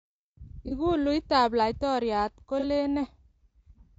Ikuluitab laitoriat kolen nee?